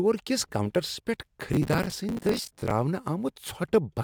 کِس کاونٹرس پیٹھ خریدار سٕنٛدۍ دٔسۍ ترٛاونہٕ آمٕژ ژھۄٹہٕ